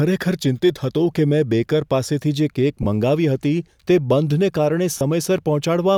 ખરેખર ચિંતિત હતો કે મેં બેકર પાસેથી જે કેક મંગાવી હતી તે બંધને કારણે સમયસર પહોંચાડવામાં